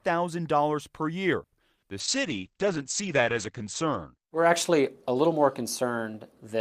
per year. The city doesn't see that as a concern. We're actually a little more concerned